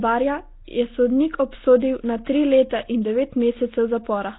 Cvelbarja je sodnik obsodil na tri leta in devet mesecev zapora.